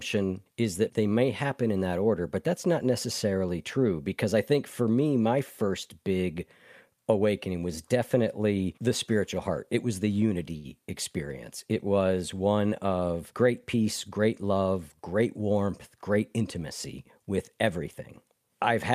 assumption is that they may happen in that order, but that's not necessarily true because I think for me, my first big awakening was definitely the spiritual heart. It was the unity experience. It was one of great peace, great love, great warmth, great intimacy with everything. I've had